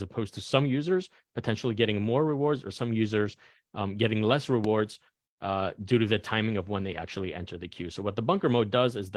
opposed to some users potentially getting more rewards or some users um, getting less rewards uh, due to the timing of when they actually enter the queue so what the bunker mode does is